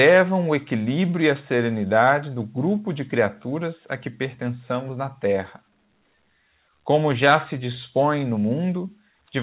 preservam o equilíbrio e a serenidade do grupo de criaturas a que pertençamos na Terra. Como já se dispõe no mundo, de